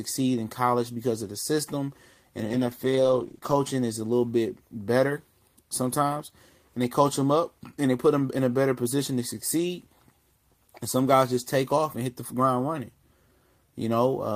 succeed in college because of the system. And the NFL coaching is a little bit better sometimes. And they coach them up and they put them in a better position to succeed. And some guys just take off and hit the ground running. You know,